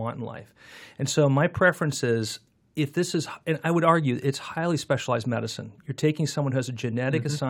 want in life? And so my preference is if this is, and I would argue it's highly specialized medicine. You're taking someone who has a genetic mm-hmm.